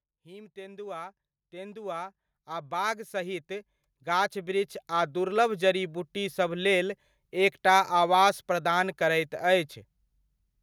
हिम तेन्दुआ, तेन्दुआ आ बाघ सहित, गाछ वृक्ष आ दुर्लभ जड़ी बूटी सभ लेल एकटा आवास प्रदान करैत अछि।